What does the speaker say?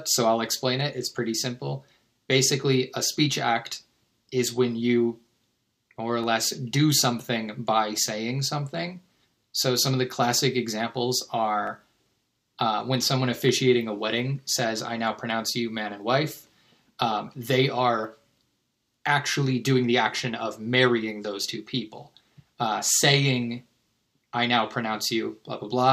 so I'll explain it. It's pretty simple. Basically, a speech act is when you more or less do something by saying something. So, some of the classic examples are uh, when someone officiating a wedding says, I now pronounce you man and wife, um, they are actually doing the action of marrying those two people. Uh, saying I now pronounce you blah blah blah,